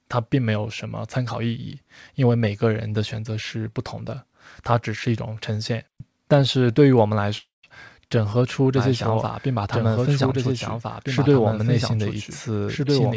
它并没有什么参考意义，因为每个人的选择是不同的，它只是一种呈现。但是对于我们来整合出这些想法，并把它们分享出去，是对我们内心的一次清理，